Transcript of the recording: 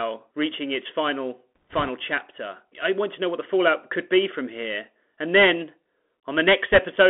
now reaching its final final chapter. I want to know what the fallout could be from here. And then on the next episode